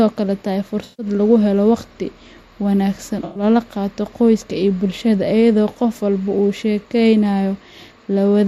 kale tahay fursad lagu helo wakhti wanaagsan lala qaato qoyska iyo bulshada, iyadoo qof walba uu sheekooyin la